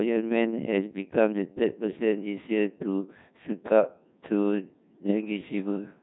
man has become the third person this year to succumb to dengue fever